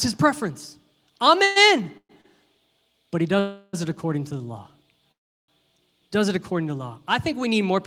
his preference. Amen. But he does it according to the law. Does it according to law. I think we need more